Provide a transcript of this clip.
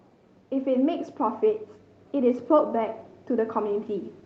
if it makes profits it is ploughed back to the community